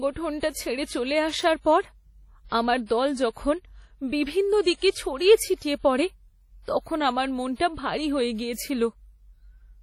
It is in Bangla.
সংগঠনটা ছেড়ে চলে আসার পর, আমার দল যখন বিভিন্ন দিকে ছড়িয়ে ছিটিয়ে পড়ে, তখন আমার মনটা ভারী হয়ে গিয়েছিল।